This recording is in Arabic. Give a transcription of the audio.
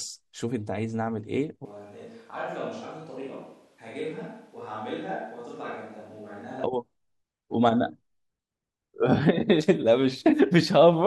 بص شوف انت عايز نعمل ايه وهتلاقي عارف لو مش عارف الطريقه هجيبها وهعملها وهتطلع جامده ومع انها لا ومع إنها- لا مش مش هافر